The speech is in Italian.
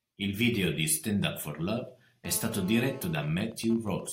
Il video di "Stand Up for Love" è stato diretto da Matthew Rolston.